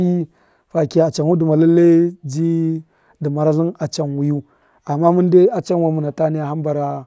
fi fa kiya chanfu duma lallai ji dṫ mara ltṫn a chanwṫyu amma mṫndai a chanwan muna ta naya hamba ra